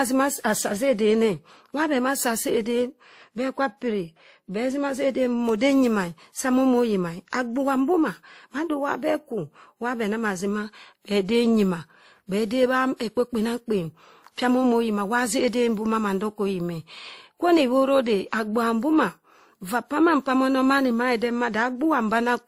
mazima asaa sedeneh. wa bema saa seden, beh kwa piri bessima sa eden ode nyima e saa momoyima e. agbuha mboma madiwa beh kwa wa beh namma zima beh dep nyima. Beh debha ekpo kpenamkpen pyamomo ayima wa se den mamann odok khoyim e. kwa oni opora ode, agbuba mboma vaa p'amann p'mononani madidenmma dagbuha mbona